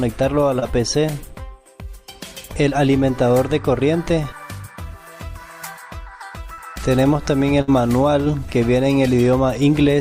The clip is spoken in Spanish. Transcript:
conectarlo a la PC, el alimentador de corriente, tenemos también el manual que viene en el idioma inglés.